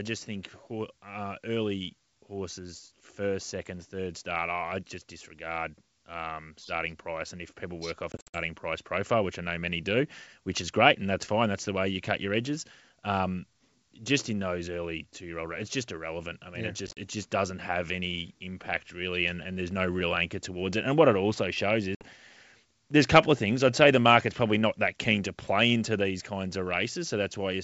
I just think uh, early horses, first, second, third start, I just disregard um, starting price. And if people work off a starting price profile, which I know many do, which is great, and that's fine. That's the way you cut your edges. Um, just in those early two-year-old, it's just irrelevant. I mean, yeah. it just it just doesn't have any impact really, and, and there's no real anchor towards it. And what it also shows is there's a couple of things. I'd say the market's probably not that keen to play into these kinds of races, so that's why you're